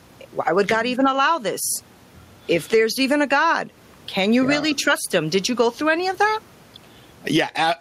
why would God even allow this? If there's even a God, can you yeah. really trust him? Did you go through any of that? Yeah, a-